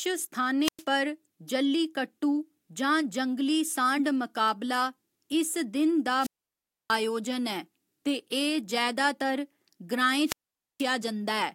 स्थानें पर, जल्लीकट्टू, जां जंगली सांढ मकाबला, इस दिन दा आयोजन ऐ ते एह् जैदातर ग्रांएं दिक्खेआ जंदा ऐ।